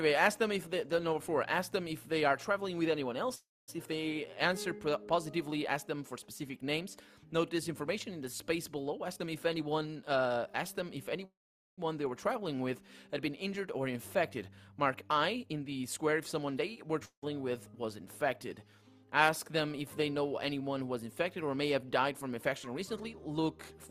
Anyway, ask them if they, the number four, ask them if they are traveling with anyone else. If they answer positively, ask them for specific names. Note this information in the space below. Ask them if anyone, uh, ask them if anyone they were traveling with had been injured or infected. Mark I in the square if someone they were traveling with was infected. Ask them if they know anyone who was infected or may have died from infection recently. Look for